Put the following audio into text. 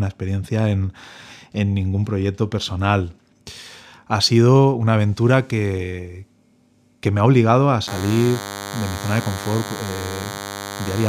experiencia en, ningún proyecto personal. Ha sido una aventura que, que, me ha obligado a salir de mi zona de confort eh, diariamente,